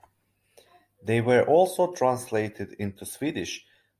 They were also translated into Swedish -